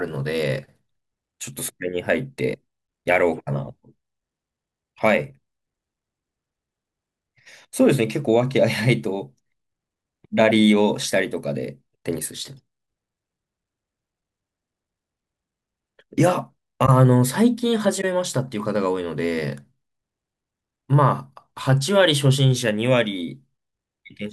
るので、ちょっとそれに入ってやろうかな。はい。そうですね、結構和気あいあいとラリーをしたりとかでテニスしてます。いや、あの、最近始めましたっていう方が多いので、まあ、8割初心者、2割経験